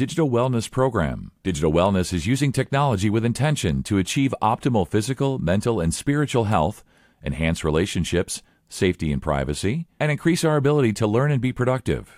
digital wellness program. Digital wellness is using technology with intention to achieve optimal physical, mental, and spiritual health, enhance relationships, safety and privacy, and increase our ability to learn and be productive.